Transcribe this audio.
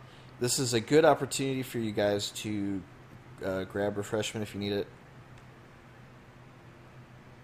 This is a good opportunity for you guys to uh, grab refreshment if you need it.